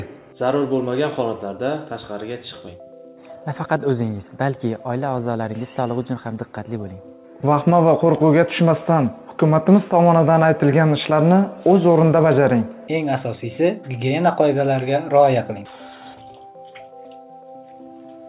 zarur bo'lmagan holatlarda tashqariga chiqmang nafaqat o'zingiz balki oila a'zolaringiz sog'lig'i uchun ham diqqatli bo'ling vahma va qo'rquvga tushmasdan hukumatimiz tomonidan aytilgan ishlarni o'z o'rnida bajaring eng asosiysi gigiyena qoidalariga rioya qiling